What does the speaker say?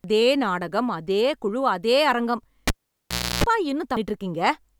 அதே நாடகம், அதே குழு, அதே அரங்கம், ஏன்ப்பா இன்னும் பண்ணிட்டு இருக்கீங்க?